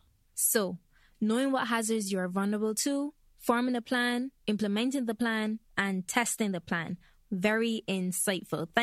So, knowing what hazards you are vulnerable to, forming a plan, implementing the plan, and testing the plan very insightful.